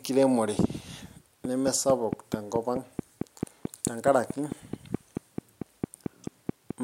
enkiremore nemesapuk tenkop ang tenkaraki